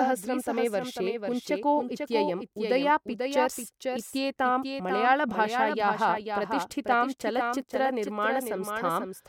द्विसहस्रं तमे वर्षे कुञ्चको इत्ययम् उदया पिक्चर्स् इत्येतां मळयाळभाषायाः प्रतिष्ठितां चलच्चित्र निर्माणसंस्थां